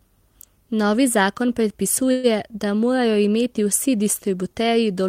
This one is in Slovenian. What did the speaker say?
Novi zakon predpisuje, da morajo imeti vsi distributerji